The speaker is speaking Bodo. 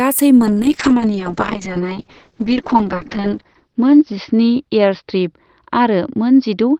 गासै मोननै खामानियाव बाहायजानाय बिरखं गाथोन, मोन जिस्नि एयारस्ट्रिप आरो मोन जिद'